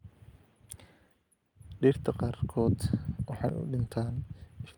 Dhirta qaarkood waxay u dhintaan